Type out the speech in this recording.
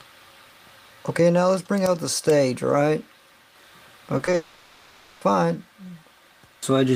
Okay, now let's bring out the stage. All right. Okay, fine. So I